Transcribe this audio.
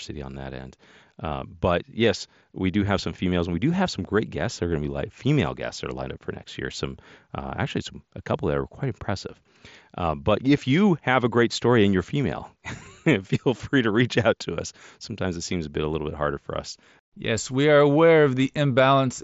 on that end. Uh, but yes, we do have some females, and we do have some great guests that are going to be like female guests that are lined up for next year. Some uh, actually, some a couple that are quite impressive. Uh, but if you have a great story and you're female, feel free to reach out to us. Sometimes it seems a bit a little bit harder for us. Yes, we are aware of the imbalance